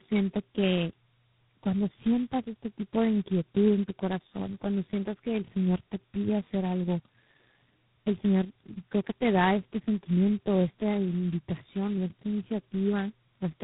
siento que cuando sientas este tipo de inquietud en tu corazón, cuando sientas que el Señor te pide hacer algo, el Señor creo que te da este sentimiento, esta invitación esta iniciativa o esta